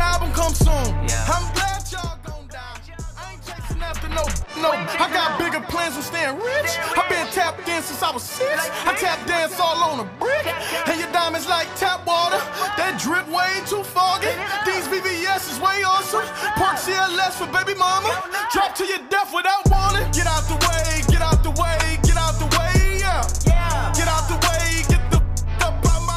staying rich. i been tap dance since I was six. I tap dance all on a brick. And your diamonds like tap water. That drip way too foggy. These BBS is way awesome. Park CLS for baby mama. Drop to your death without warning. Get out the way, get out the way, get out the way.